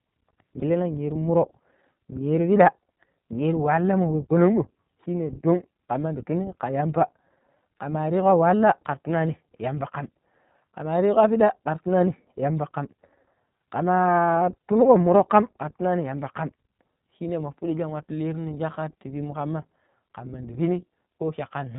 ﻿yilina yirun muro yiro ppida yiru wahalanmo wa gwanong mo shine don kaman di tuni ka yamba kama rigo ya wahala kar tunani yamba kam kama rigoya pida kar tunani yamba kam kamma tungo muro kam kar tunani yamba kam shine mo fidi shan watu liru nin shakka ti pi mu kanma kanman di pini ko shakai